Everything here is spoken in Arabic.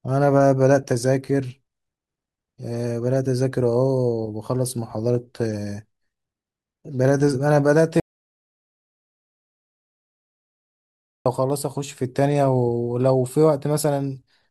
انا بقى بدأت اذاكر آه، بدأت اذاكر اهو بخلص محاضرات آه، بدأت أز- انا بدأت لو خلصت اخش في التانية ولو في وقت مثلا